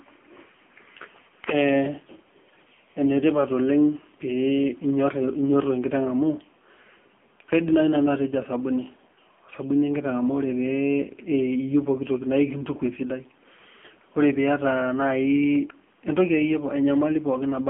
kaidim naaji nanu atejo osabuni enkiteg amu ore pee iyieu pooki toki naa ekintuku esidai ore akeyie pee eyata enyamali pookin naba